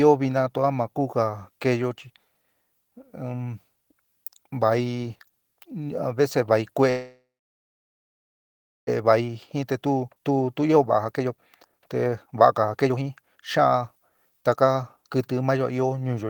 ɨó vina tua makuga keéyo chi vai a vece vai kue'e vai jin te tuú tu tu ɨó va'a ja keyo te va'aga ja keyo jin xa'an taka kɨtɨ maáyo ja ɨó ñuyo